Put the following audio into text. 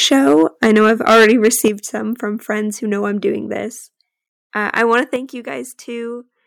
show, I know I've already received some from friends who know I'm doing this. Uh, I want to thank you guys too.